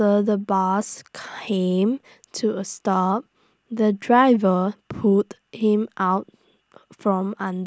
the bus came to A stop the driver pulled him out from under